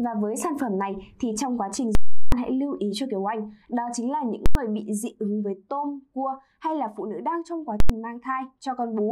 Và với sản phẩm này thì trong quá trình bạn hãy lưu ý cho Kiều Anh đó chính là những người bị dị ứng với tôm, cua hay là phụ nữ đang trong quá trình mang thai cho con bú